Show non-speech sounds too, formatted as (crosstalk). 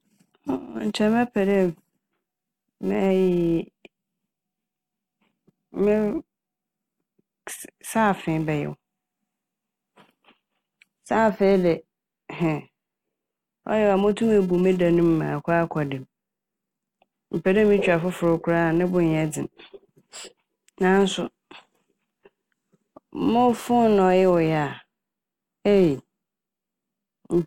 (hesitation) Nkyɛ mɛpɛ dɛ meyi me sa- saafee bɛyew. Saafee de (hesitation) Ɔyew a motum ebu me dan no mu makɔ akɔ da mu. Mepɛ dɛ motwa fofor koraa a ne bo nnyɛ dzen naaso mo fone na ɔyewee a (hesitation) Nkyɛ